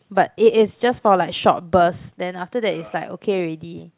but it is just for like short burst then after that it's like okay already